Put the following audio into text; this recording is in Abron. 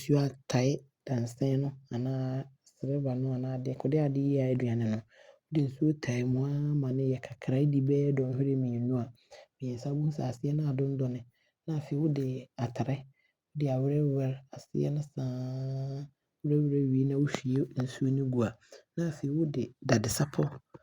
nsuo aatae dansɛne he mu anaa silver he anaa adekodeɛ a wode noaa aduane no, wode nsuo tae mu bɛyɛ sɛ dɔnhwere mmienu anaa deɛ ɛboro saa a wobɛhu sɛ aseɛ no aadondɔne na wode atere awerɛ werɛ aseɛ no saa, na wowie a na wahwie nsuo no agu mu Afei wode dadesapɔ